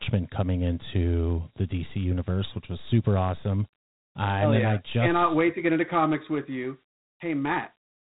Watchmen coming into the DC universe, which was super awesome. Uh, and then yeah. I just cannot wait to get into comics with you. Hey Matt,